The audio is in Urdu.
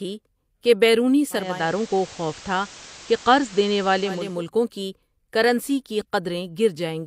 تھی کہ بیرونی سرمایا داروں کو خوف تھا، کہ قرض دینے والے ملکوں کی کرنسی کی قدریں گرجائیں